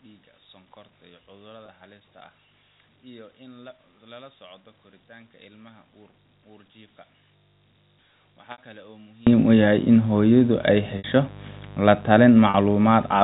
dhiigga, sonkorta, cudurrada halista ah, iyo in la la socdo koritaanka ilmaha uurjiifka ah. Waxa kale oo uu muhiim u yahay in hooyadu hesho la-talin, macluumaad